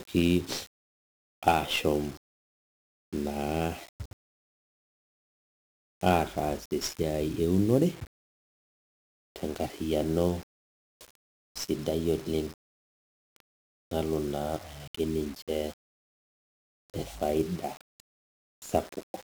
ashom naa ataas esiai eunore tenkariano sidai oleng nalo na ayaki ninche faida sapuk.